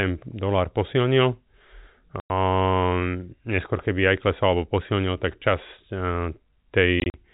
ten dolár posilnil, Ehm, neskôr keby aj klesol alebo posilnil, tak časť eh, tej,